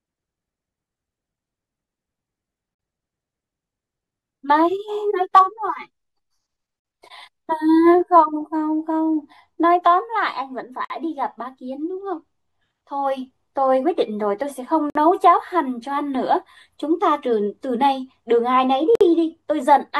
mấy nói tóm lại à, không không không nói tóm lại anh vẫn phải đi gặp bá Kiến đúng không thôi tôi quyết định rồi tôi sẽ không nấu cháo hành cho anh nữa chúng ta từ từ nay đường ai nấy đi đi tôi giận